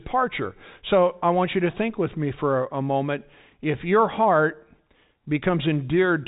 departure. So I want you to think with me for a, a moment. If your heart becomes endeared